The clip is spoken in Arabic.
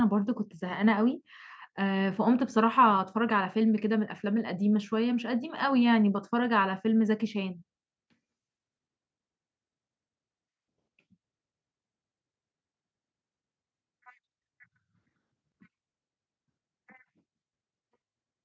انا برضو كنت زهقانه قوي آه فقمت بصراحه اتفرج على فيلم كده من الافلام القديمه شويه مش قديم قوي يعني بتفرج على فيلم زكي شان